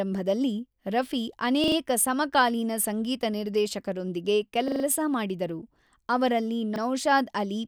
ಆರಂಭದಲ್ಲಿ, ರಫಿ ಅನೇಕ ಸಮಕಾಲೀನ ಸಂಗೀತ ನಿರ್ದೇಶಕರೊಂದಿಗೆ ಕೆಲಸ ಮಾಡಿದರು, ಅವರಲ್ಲಿ ನೌಶಾದ್‌ ಅಲಿ